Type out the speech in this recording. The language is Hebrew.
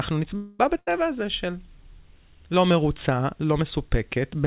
אנחנו, נצבע בצבע הזה של לא מרוצה, לא מסופקת,